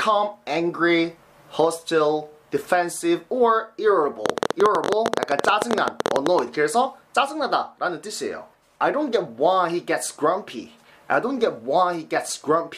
become angry, hostile, defensive or irritable irritable 약간 짜증난, annoyed 그래서 짜증나다 라는 뜻이에요. I don't get why he gets grumpy. I don't get why he gets grumpy.